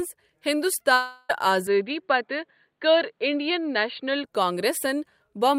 ہندوستان آزٲدی پتہٕ کٔر انڈین نیشنل کانگریسن